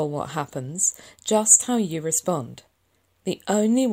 what happens, just how you respond. The only